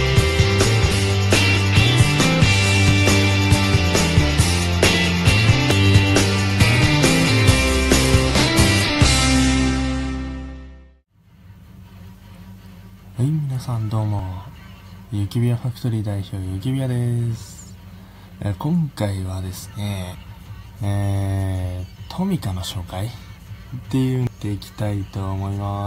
皆さんどうも、ゆきびやファクトリー代表ゆきびやです。今回はですね、えー、トミカの紹介っていうていきたいと思いま